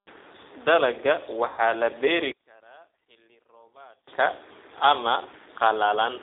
Dalagga waxa la beeri karaa xilli roobaadka ama qalalan.